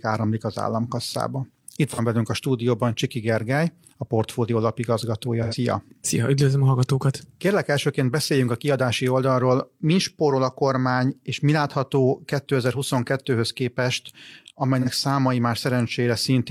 áramlik az államkasszába. Itt van velünk a stúdióban Csiki Gergely, a portfólió lapigazgatója. Szia! Szia, üdvözlöm a hallgatókat! Kérlek elsőként beszéljünk a kiadási oldalról. Mi spórol a kormány, és mi látható 2022-höz képest, amelynek számai már szerencsére szintén